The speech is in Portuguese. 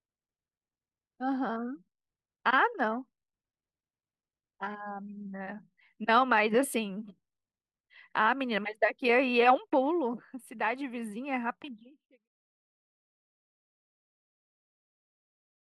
Aham. Ah, não. Ah, menina. Não, mas assim. Ah, menina, mas daqui aí é um pulo. Cidade vizinha, é rapidinho chega aí. É só você falar.